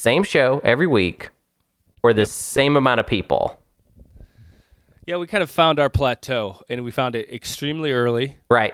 same show every week or the same amount of people. Yeah, we kind of found our plateau, and we found it extremely early. Right.